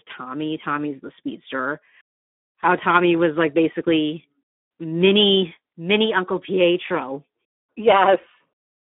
tommy tommy's the speedster how tommy was like basically mini mini uncle pietro yes